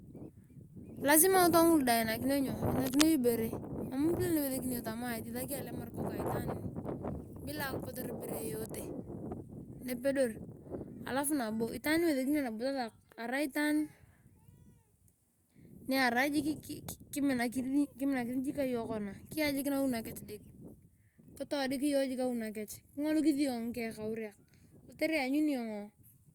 Lasima ngitunga ngulu de einakinio nyo einakinio ibore mam pili niwese yong tama leaki yong alemar ikoku aitwaan bila akipotor ibore yeyote nepedor alaf nabo itwaan niwesekini yong tasak arai itwaan niarai jik kiminakin jik ka yong kona kiya jiik nawi nakech jik kitodik yor jiik awi nakaech kingolikis yong ngikaurek kech. Kotere ianyuni iyong